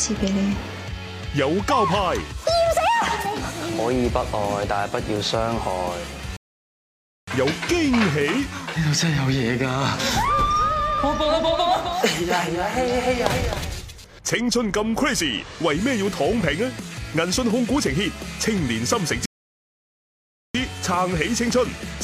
次畀你。有交派。要死啦！可以不爱，但系不要伤害。有惊喜。呢度真系有嘢噶。我播啦，播播啦。系啊系啊，嘿嘿啊！青春咁 crazy，为咩要躺平啊？银信控股呈现《青年心城之撑起青春》，